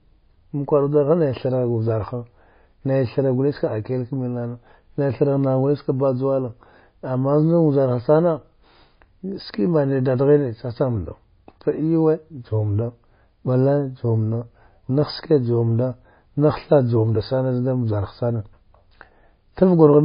mkwar vjarha nai tharagh nagh guli ska aki ka baj wala ama zan vjarha sana ski. am wul ɗaɗghine cha-chamnɗa p’a yuwe juwamnɗ ɓale juwamnda nagh ske juwamnda nagh tha juwamnda sana znda nvjarha sana tav gur gha